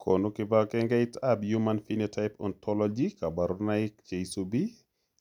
Konu kibagengeitab human phenotype ontology kaborunoik cheisubi